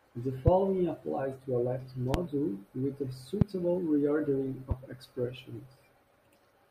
The following applies to a left module with suitable reordering of expressions.